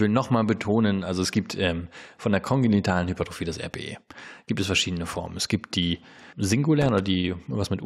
will nochmal betonen, also es gibt ähm, von der kongenitalen Hypertrophie das RPE. Gibt es verschiedene Formen. Es gibt die singulären oder die, was mit